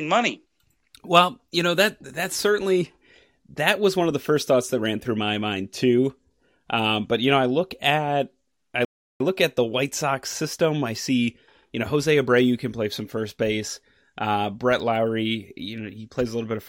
money. Well, you know, that that's certainly, that was one of the first thoughts that ran through my mind too. Um, but, you know, I look at, I look at the White Sox system. I see, you know, Jose Abreu can play some first base. Uh, Brett Lawrie, you know, he plays a little bit of